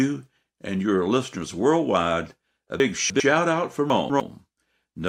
you and your listeners worldwide a big shout out from Rome.